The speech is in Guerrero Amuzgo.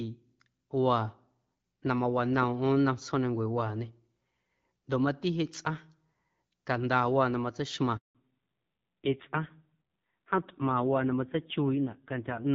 ndiiꞌ waa na mawanoomꞌm nnom tsjoomnancuewaañe ndoꞌ mati jeꞌ tsꞌaⁿ cajndawaa na matseixmaaⁿ ee tsꞌaⁿ jom tꞌmaⁿwaa na matseichuiiꞌnaꞌ cantyja